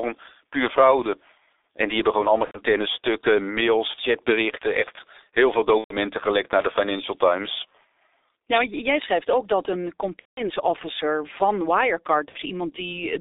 gewoon puur fraude. En die hebben gewoon allemaal interne stukken, mails, chatberichten, echt heel veel documenten gelekt naar de Financial Times. Nou, jij schrijft ook dat een compliance officer van Wirecard, dus iemand die eh,